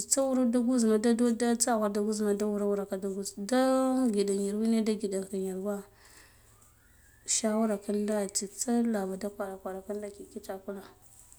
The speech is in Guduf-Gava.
tsitsa da wuro nda gwuza na da tsagwa da tsitsa da wuro nda gwuza ne da tsaguwa da gwuzna da wura wuraka nda gwuz da ngidi yarwuna da ngiɗi in yarwa shawara vinde tsitsa lava da kwara kwara kinda ki kitakula